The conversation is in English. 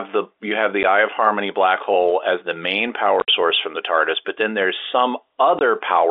the you have the Eye of Harmony black hole as the main power source from the TARDIS, but then there's some other power